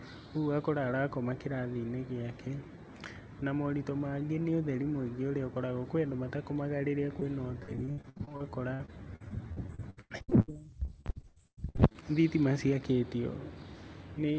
ũguo ũgakora arakoma kĩrathi-inĩ gĩake na moritũ mangĩ nĩ ũtheri ũrĩa ũkoragwo, kũrĩ andũ matakomaga rĩrĩa kwĩna ũtheri ũgakora rĩrĩa thitima ciakĩtio